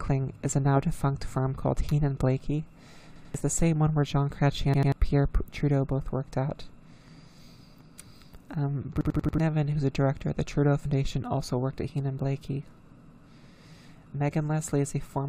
articling is a now defunct firm called Heenan Blaikie. It's the same one where Jean Chrétien and Pierre Trudeau both worked out. Um, Bruce McNiven, who's a director at the Trudeau Foundation, also worked at Heenan Blaikie. Megan Leslie is a former